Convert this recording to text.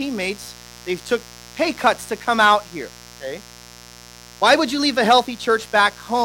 teammates, they've took pay cuts to come out here, okay? Why would you leave a healthy church back home?